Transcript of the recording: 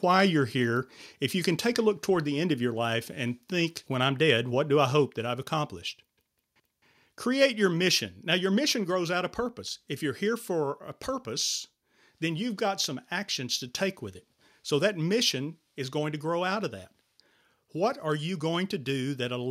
why you're here if you can take a look toward the end of your life and think, when I'm dead, what do I hope that I've accomplished? Create your mission. Now, your mission grows out of purpose. If you're here for a purpose, then you've got some actions to take with it. So, that mission is going to grow out of that. What are you going to do that